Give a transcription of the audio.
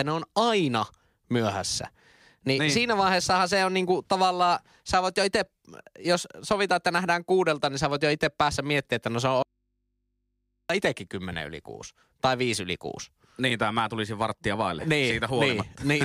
ne on aina myöhässä. Niin, niin. siinä vaiheessahan se on niin kuin tavallaan, sä voit jo itse, jos sovitaan, että nähdään kuudelta, niin sä voit jo itse päässä miettiä, että no se on itsekin kymmenen yli kuusi tai viisi yli kuusi. Niin, tai mä tulisin varttia vaille niin, siitä huolimatta. Niin,